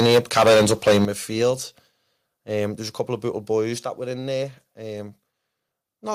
here. Carra ends up playing midfield. Um, there's a couple of brutal boys that were in there. Um,